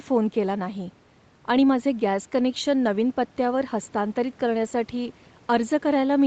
phone केला नाही आणि माझे गॅस कनेक्शन नवीन पत्त्यावर हस्तांतरित करण्यासाठी अर्ज करायला मी